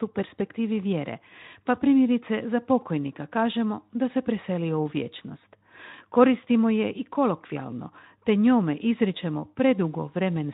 u perspektivi vjere, pa primjerice za pokojnika kažemo da se preselio u vječnost. Koristimo je i kolokvijalno, te njome izričemo predugo vremensko